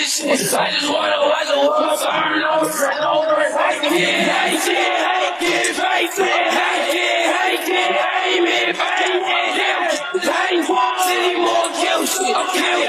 This shit. I just wanna watch a woman burn over and over. Hate it, hate it, hate it, hate it.